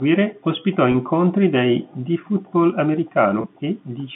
seguire ospitò incontri dei di football americano e di